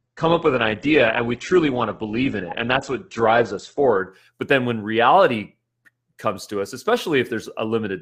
come up with an idea and we truly want to believe in it, and that's what drives us forward. But then when reality comes to us, especially if there's a limited